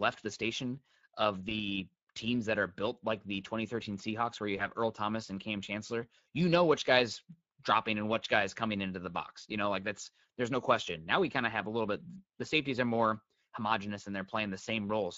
left the station of the teams that are built like the 2013 Seahawks, where you have Earl Thomas and Kam Chancellor, you know which guys dropping and which guys coming into the box. You know, like that's there's no question. Now we kind of have a little bit. The safeties are more homogenous and they're playing the same role, so